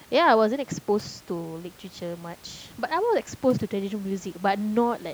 ya I wasn't exposed to literature much but I was exposed to traditional music but not like